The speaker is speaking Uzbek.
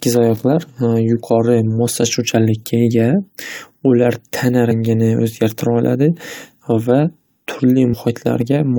Sakkizoyoqlar yuqori moslashuvchanlikka ega. Ular tana rangini o‘zgartira oladi va turli muhitlarga